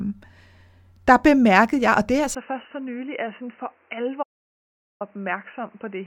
der bemærkede jeg, og det er altså først for nylig, at jeg sådan for alvor opmærksom på det